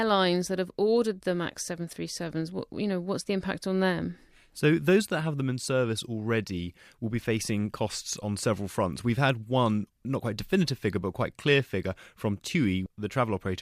airlines that have ordered the MAX 737s, what, you know, what's the impact on them? So those that have them in service already will be facing costs on several fronts. We've had one not quite definitive figure, but quite clear figure from TUI, the travel operator,